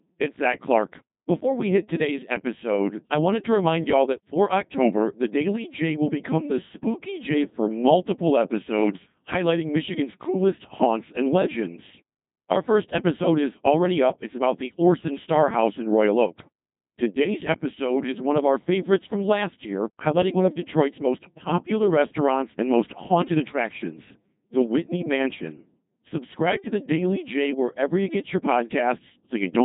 it's Zach Clark. Before we hit today's episode, I wanted to remind y'all that for October, the Daily J will become the Spooky J for multiple episodes, highlighting Michigan's coolest haunts and legends. Our first episode is already up. It's about the Orson Starr House in Royal Oak. Today's episode is one of our favorites from last year, highlighting one of Detroit's most popular restaurants and most haunted attractions, the Whitney Mansion. Subscribe to the Daily J wherever you get your podcasts so you don't